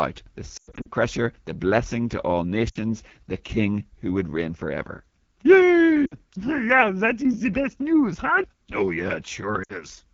about the serpent crusher, the blessing to all nations, the king who would reign forever. Yay! Yeah, that is the best news, huh? Oh, yeah, it sure is.